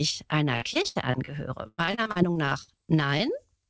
ich einer Kirche angehöre? Meiner Meinung nach nein.